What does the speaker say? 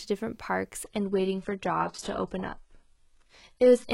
to different parks and waiting for jobs to open up. It was